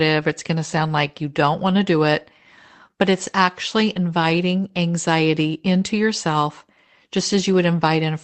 It's going to sound like you don't want to do it, but it's actually inviting anxiety into yourself just as you would invite in a